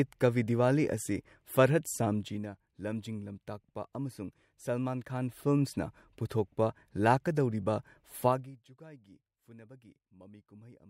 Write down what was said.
ꯏꯗ ꯀꯚꯤ ꯗꯤꯋꯥꯂꯤ ꯑꯁꯤ ꯐꯔꯍꯗ ꯁꯥꯝꯖꯤꯅ ꯂꯝꯖꯤꯡ ꯂꯝꯇꯥꯛꯄ ꯑꯃꯁꯨꯡ ꯁꯜꯃꯥꯟ ꯈꯥꯟ ꯐꯤꯜꯝꯁꯅ ꯄꯨꯊꯣꯛꯄ ꯂꯥꯛꯀꯗꯧꯔꯤꯕ ꯐꯥꯒꯤ ꯖꯨꯒꯥꯏꯒꯤ ꯐꯨꯅꯕꯒꯤ ꯃꯃꯤ ꯀꯨꯝꯍꯩ